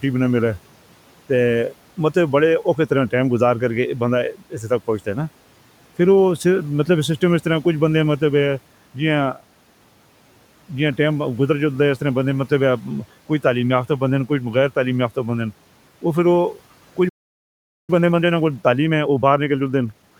مِلے۔ مطلب بڑے ٹائم گزر کر کے بندہ ایسے تک پہنچتے ہے نا پھر او مطلب سسٹم میں کُچھ بندے مطلب کوئی تعلیم میں او پھر او کوئی بندے۔